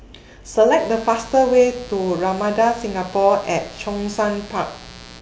Select The fastest Way to Ramada Singapore At Zhongshan Park